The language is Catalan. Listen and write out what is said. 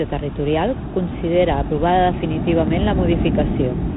Territorial considera aprovada definitivament la modificació.